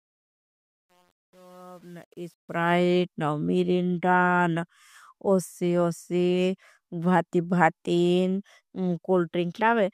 Thums Up, Sprite, Mirinda. ओसी ओसी भाती भाती कोल ट्रिंक लावें